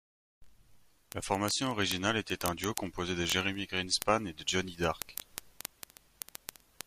La formation originale était un duo composé de Jeremy Greenspan et de Johnny Dark.